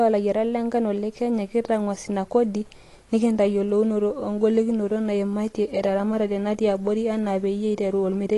loolayiarak le nkano le Kenya kitanguas ina kodi, tenkitayoluonoto oogolikinoto naaimatia teramatare natii abori enaa peyie eiteru olmetai